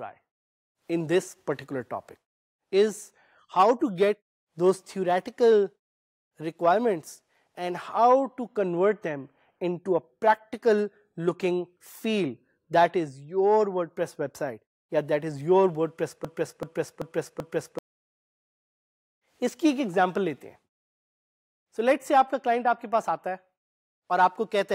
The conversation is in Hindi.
try in this particular topic is how to get those theoretical requirements and how to convert them into a practical looking feel that is your WordPress website या that is your WordPress इसकी एक एग्जाम्पल लेते हैं सो लेट से आपका क्लाइंट आपके पास आता है और आपको कहता